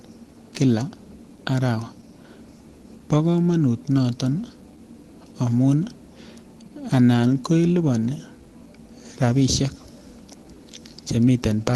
kila arawa bo komonut noton amun anan keleboni rapisiek chemiten